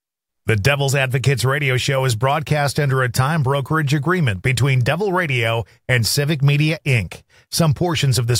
The Devil's Advocates radio show is broadcast under a time brokerage agreement between Devil Radio and Civic Media, Inc. Some portions of this